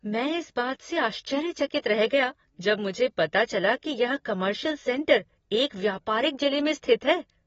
मैं इस बात से आश्चर्यचकित रह गया जब मुझे पता चला कि यह कॉमर्शियल सेंटर एक व्यापारिक जिले में स्थित है।